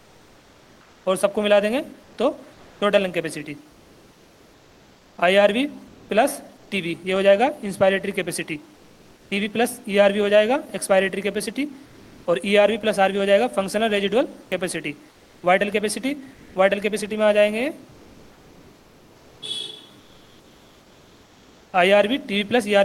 और सबको मिला देंगे तो total lung capacity I plus T ये हो जाएगा inspiratory capacity T plus E हो जाएगा एक्सपायरेटरी कैपेसिटी और ई आर प्लस आर हो जाएगा functional residual capacity vital capacity vital capacity में आ जाएंगे I R V T V plus E